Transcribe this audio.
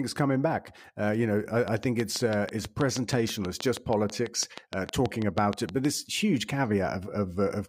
it's coming back. Uh, you know, I, I think it's uh, it's presentational. It's just politics uh, talking about it. But this huge caveat of, of, uh, of